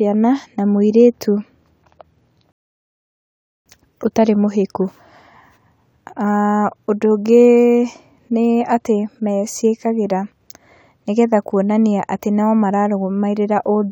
ciana na mũirĩtu ũtarĩ mũhiku, ah ũndũ ũngĩ nĩ atĩ maciĩkagĩra nĩgetha kwonania atĩ no mararũmĩrĩra